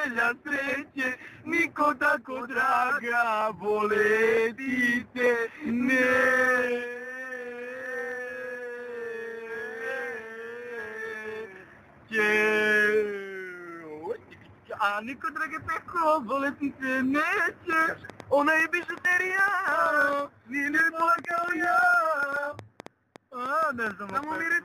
la treće, niko tako draga voledite, ne. Će. A niko drage peko voletite neće, ona je bižuterija, nije ne plakao ja. Vamos, Miriti.